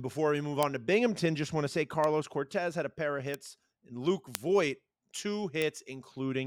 before we move on to Binghamton, just want to say Carlos Cortes had a pair of hits, and Luke Voit, two hits, including